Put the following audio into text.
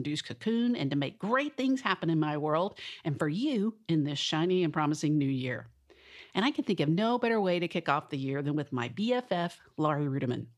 induced cocoon and to make great things happen in my world and for you in this shiny and promising new year. And I can think of no better way to kick off the year than with my BFF, Laurie Ruettimann.